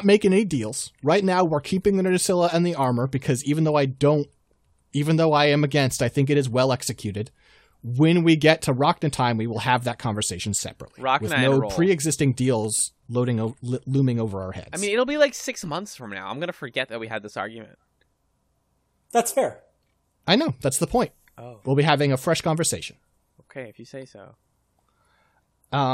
making any deals. Right now, we're keeping the Nerscylla and the armor because even though I don't, even though I am against, I think it is well executed. When we get to Rockton time, we will have that conversation separately. with no pre existing deals loading looming over our heads. I mean, it'll be like six months from now. I'm going to forget that we had this argument. That's fair. I know. That's the point. Oh. We'll be having a fresh conversation. Okay, if you say so.